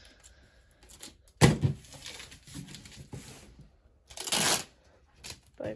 Both